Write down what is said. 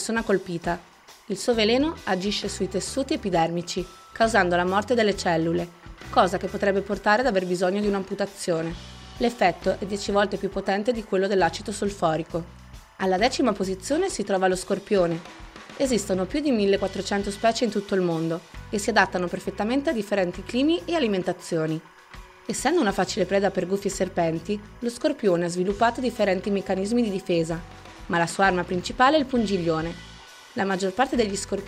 persona colpita. Il suo veleno agisce sui tessuti epidermici, causando la morte delle cellule, cosa che potrebbe portare ad aver bisogno di un'amputazione. L'effetto è 10 volte più potente di quello dell'acido solforico. Alla decima posizione si trova lo scorpione. Esistono più di 1400 specie in tutto il mondo e si adattano perfettamente a differenti climi e alimentazioni. Essendo una facile preda per gufi e serpenti, lo scorpione ha sviluppato differenti meccanismi di difesa, ma la sua arma principale è il pungiglione. La maggior parte degli scorpioni